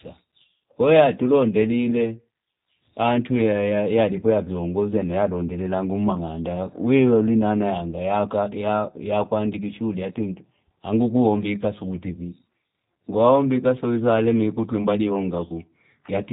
kwaiyo natulonde lile antule yaa ya lipo ya viongozi nayondolela ngumang'anda wilo linana ngeyaka ya- ya kuandiki shule ati mtu angukuombi kazi ikatufuviza waombi kazi saleni nikutuimbali ongaku